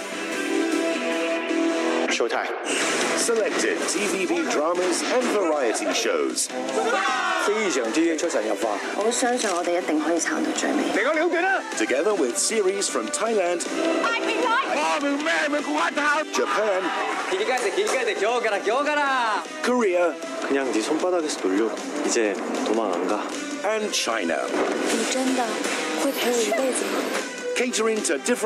Showtime. Selected TVB dramas and variety shows. Together with series from Thailand, Japan, Korea. 그냥 네 손바닥에서 놀려. 이제 도망 안 가. And China. 你真的会陪我一辈子吗? Catering to different